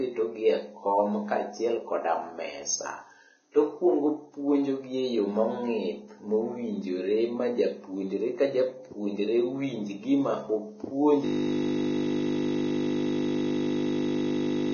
oketo gi e kom kaachiel koda mesa. To okwongo opuojogi e yo mong'ith mowinjore ma japuonjre ka japuonjre winj gima opuonjo